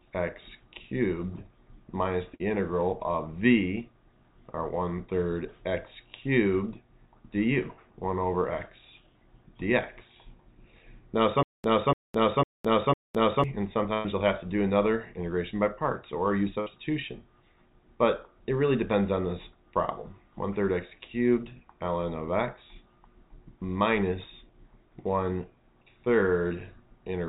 x cubed minus the integral of v, or 1 third x cubed du, 1 over x dx. Now sometimes and sometimes you'll have to do another integration by parts or use substitution. But it really depends on this problem. 1 third x cubed ln of x minus 1 third